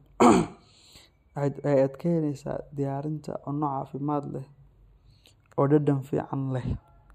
diyaarinta cunno caafimaad leh oo dhadhan fiican leh.